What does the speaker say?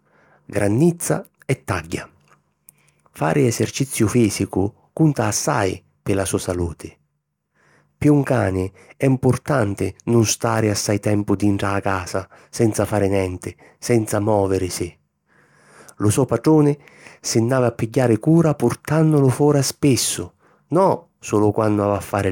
grannizza e tagghia. Fari eserciziu fìsicu cunta assai pi la so saluti. Pi un cani è mpurtanti nun stari assai tempu dintra â casa, senza fari nenti, senza mòvirisi. Lu so patruni si nn'havi a pigghiari cura purtànnulu fora spissu, no sulu quannu havi a fari